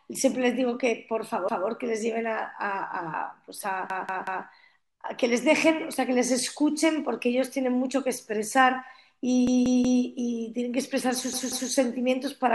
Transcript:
siempre les digo que por favor que les lleven a, a- a, pues a que les dejen, o sea, que les escuchen porque ellos tienen mucho que expresar y, y tienen que expresar sus sentimientos para